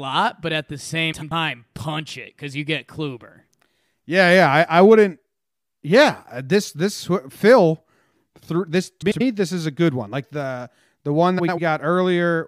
lot, but at the same time, punch it because you get Kluber. Yeah, yeah. I, I wouldn't. Yeah, uh, this this uh, Phil through this to me this is a good one. Like the the one that we got earlier